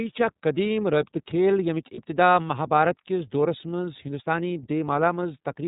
چھےٚ اکھ قدیم رٲبطہ کھیل ییٚمِچ اِبتدا مہابھارت کِس دورس منٛز ہندوستانی دیومالا منٛز تقریبا